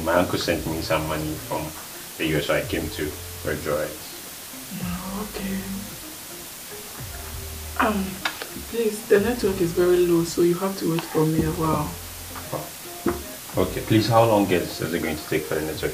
My uncle sent me some money from the US, so I came to rejoice. okay. Um, Please, the network is very low, so you have to wait for me a while. Okay, please, how long is, is it going to take for the network